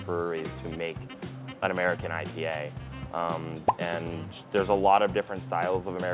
breweries to make an American IPA. Um, and there's a lot of different styles of American